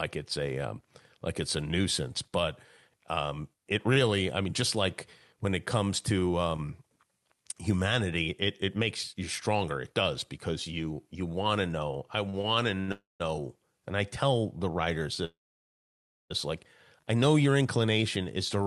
like it's a um, like it's a nuisance, but um, it really, I mean, just like when it comes to um, humanity, it it makes you stronger. It does because you you want to know. I want to know, and I tell the writers this like. I know your inclination is to